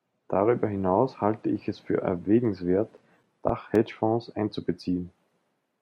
Darüber hinaus halte ich es für erwägenswert, Dach-Hedgefonds einzubeziehen.